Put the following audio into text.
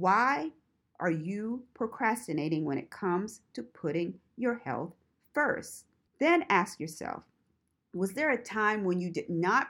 why are you procrastinating when it comes to putting your health first? Then ask yourself, was there a time when you did not